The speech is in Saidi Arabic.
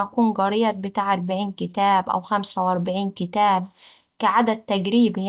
أكون قريت بتاع أربعين كتاب أو خمسة وأربعين كتاب كعدد تقريبي